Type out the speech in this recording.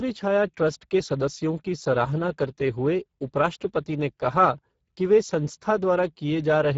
Matrichhaya trust के सदस्यों की सराहना करते हुए उपराष्ट्रपति ने कहा कि वे संस्था द्वारा किए जा रहे